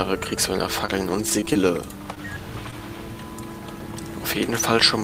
Kriegshölner, Fackeln und Sigille. Auf jeden Fall schon mal